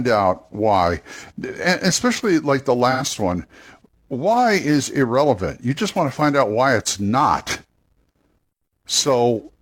out why, especially like the last one, why is irrelevant. You just want to find out why it's not. So